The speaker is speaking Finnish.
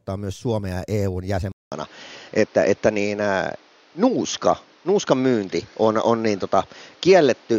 myös Suomea EUn jäsenmaana, että, että niin, nuuska nuuskan myynti on, on niin tota, kielletty